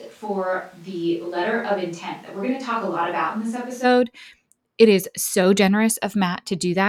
for the letter of intent that we're going to talk a lot about in this episode. It is so generous of Matt to do that.